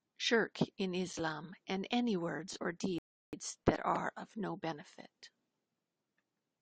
Shirk in Islam, and any words or deeds that are of no benefit.